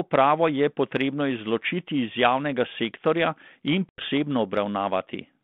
upravo je potrebno izločiti iz javnega sektorja in posebno obravnavati.